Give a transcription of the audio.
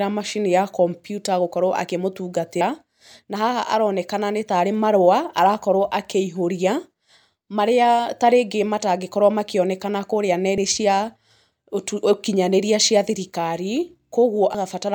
macini ya kompiuta gũkorwo akĩmũtungatĩra, na haha aronekana nĩ taarĩ marũa arakorwo akĩihũrĩa, marĩa tarĩngĩ natangĩkorwo makĩonekana kũrĩa nenda-inĩ cia ũkinyanĩria cia thirikari, koguo agabatara